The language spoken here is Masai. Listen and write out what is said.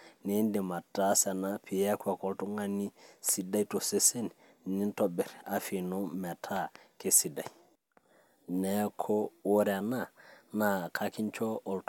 nindim ataasa ena piyaku ake oltung'ani sidai tosesen nintobirr afya ino metaa kisidai neeku ore ena naa kakincho